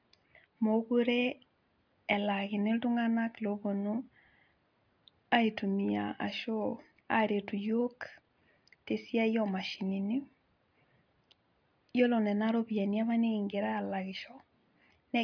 mokure elaakini iltung'anak loponu aitumia ashu aretu iyiok tesiai omashinini yiolo nena ropiyiani apa nikingira alakisho